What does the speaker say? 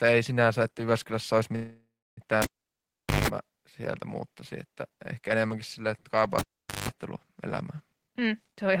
ei sinänsä, että Jyväskylässä olisi mitään mä sieltä muuttaisin. Että ehkä enemmänkin sille, että kaipaisi vaihtelua elämään. Mm, se on